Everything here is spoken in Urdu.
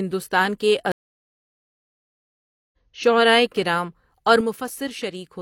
ہندوستان کے شعرائے کرام اور مفسر شریک